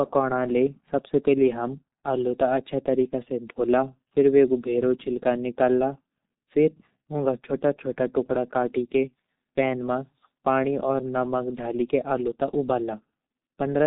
पाकोंणा ले सबसे पैली हम आलू त अच्छा तरीक़ा से ध्वोला फिर वेगू भैरो छिलका निकला फिर ऊँगा छोटा छोटा टुकड़ा काटी के पैन म पाणी और नमक डाली के आलू त उबँला पंद्रा